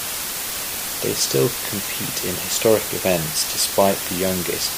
They still compete in historic events despite the youngest